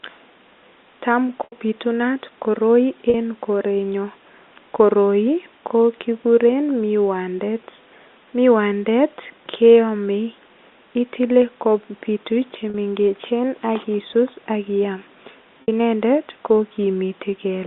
Tam kopitunat koroi eng' korenyo koroi ko kikuren miwandet miwandet kwomei itile kopitu chemengechen akisus akiam inendet kokimiti